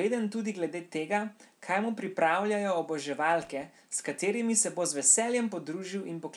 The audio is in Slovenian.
radoveden tudi glede tega, kaj mu pripravljajo oboževalke, s katerimi se bo z veseljem podružil in